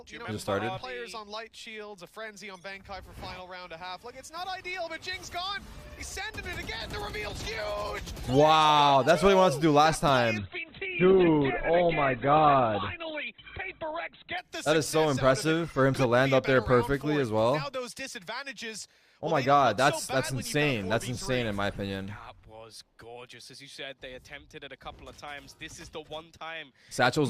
do you, you know, started? players on light shields, a frenzy on Benkai for final round a half. Like it's not ideal, but Jing's gone. He's sending it again. The reveal's huge. Wow, that's what he wants to do last time. Dude, oh my god. finally, Paper Rex get this. That is so impressive for him to land up there perfectly as well. Now those disadvantages. Oh my god, that's that's insane. That's insane in my opinion was gorgeous. As you said, they attempted it a couple of times. This is the one time. Satchel's